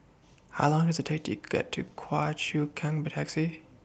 How Long Does IT Take to get to Choa Chu Kang By Taxi